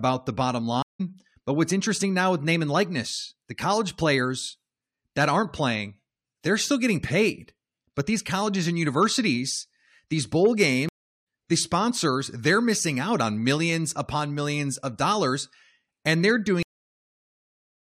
about the bottom line. But what's interesting now with name and likeness, the college players that aren't playing, they're still getting paid. But these colleges and universities, these bowl games, the sponsors, they're missing out on millions upon millions of dollars. And they're doing